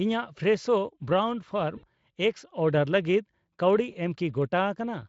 ᱤᱧᱟᱜ Fresho brown farm eggs order ᱞᱟᱜᱤᱫ ᱠᱟᱹᱣᱰᱤ ᱮᱢ ᱠᱤ ᱜᱚᱴᱟ ᱟᱠᱟᱱᱟ ?